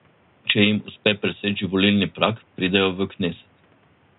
Če jim uspe preseči volilni prag, pridejo v kneset.